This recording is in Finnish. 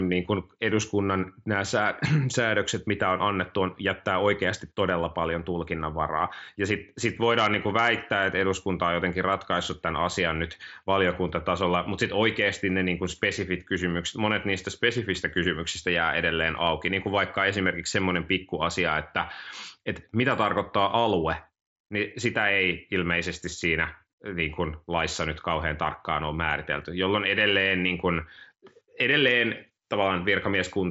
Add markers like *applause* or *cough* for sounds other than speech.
niin kuin eduskunnan nämä *clears throat* säädökset, mitä on annettu, on, jättää oikeasti todella paljon tulkinnanvaraa. Ja sitten sit voidaan niin kuin väittää, että eduskunta on jotenkin ratkaissut tämän asian nyt valiokuntatasolla, mutta sitten oikeasti ne niin kuin spesifit kysymykset, monet niistä spesifistä kysymyksistä jää edelleen auki, niin kuin vaikka esimerkiksi semmoinen pikku asia, että että mitä tarkoittaa alue, niin sitä ei ilmeisesti siinä eh, niin kuin laissa nyt kauhean tarkkaan on määritelty, jolloin edelleen, niin kuin, edelleen tavallaan virkamieskunta